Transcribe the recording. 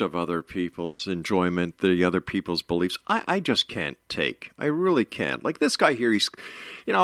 of other people's enjoyment, the other people's beliefs, I, I just can't take. I really can't. Like this guy here, he's, you know,